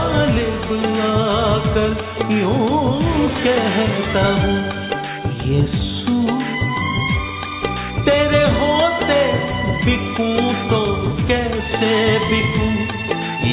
गालिब आकर यूं कहता हूँ यीशु तेरे होते बिकूं तो कैसे बिकूं